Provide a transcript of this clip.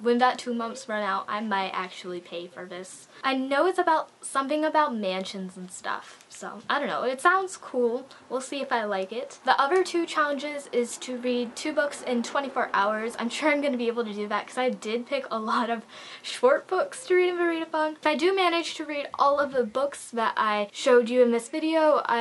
when that two months run out, I might actually pay for this. I know it's about something about mansions and stuff, so I don't know. It sounds cool. We'll see if I like it. The other two challenges is to read two books in 24 hours. I'm sure I'm going to be able to do that because I did pick a lot of short books to read in Readathon. If I do manage to read all of of the books that I showed you in this video, I